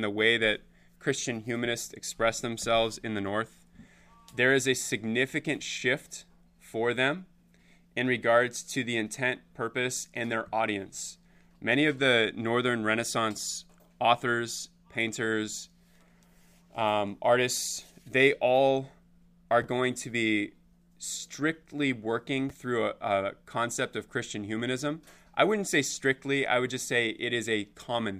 the way that Christian humanists express themselves in the North, there is a significant shift for them in regards to the intent, purpose, and their audience. Many of the Northern Renaissance authors, painters, um, artists, they all are going to be strictly working through a, a concept of Christian humanism. I wouldn't say strictly, I would just say it is a common